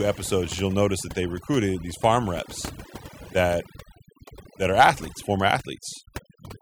episodes, you'll notice that they recruited these farm reps that that are athletes, former athletes. Mm.